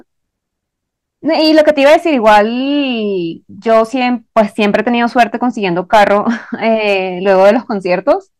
No, Y lo que te iba a decir, igual yo siempre, pues siempre he tenido suerte consiguiendo carro eh, luego de los conciertos,